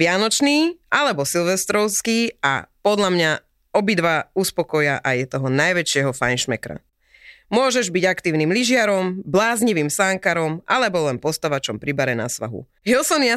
vianočný, alebo silvestrovský a podľa mňa obidva uspokoja aj toho najväčšieho fajnšmekra. Môžeš byť aktívnym lyžiarom, bláznivým sánkarom alebo len postavačom pri bare na svahu. Hilson